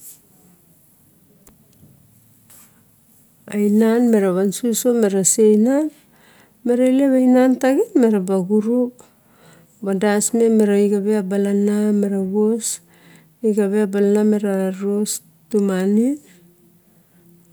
Ainan mara wan su uso mara se ainan mera ilep ainan taxin, mera ba xuru vaelos me, meraixive a balane mara unos, exev a balane mera res tumanim